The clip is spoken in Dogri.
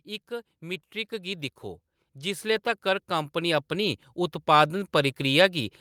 इस मीट्रिक गी दिक्खो जिसले तक्कर कंपनी अपनी उत्पादन प्रक्रिया गी